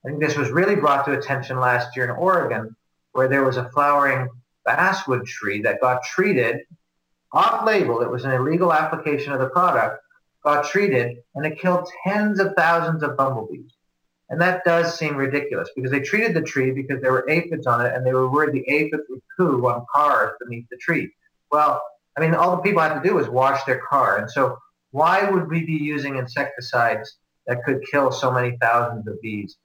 I think this was really brought to attention last year in Oregon, where there was a flowering basswood tree that got treated off label, it was an illegal application of the product, got treated, and it killed tens of thousands of bumblebees. And that does seem ridiculous because they treated the tree because there were aphids on it and they were worried the aphids would poo on cars beneath the tree. Well, I mean, all the people have to do is wash their car. And so, why would we be using insecticides that could kill so many thousands of bees